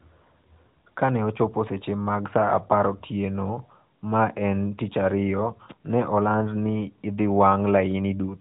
Kane ochopo seche mag saa apar otieno ma ne en Tich Ariyo, ne oland ni ne idhi wang ' layini duto.